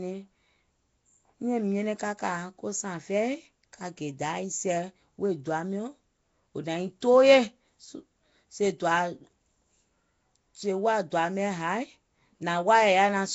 nɛɛnɛŋ. Miàŋ nyɛnɛŋ ka kà sààŋ fɛi ka gè Dayà sɛ̀ wèè doa miɔ̀ŋ wò naiŋ tooyè, sèè wàà doa miɔ̀ŋ haì, nààŋ wàa è yaà yɛi naàŋ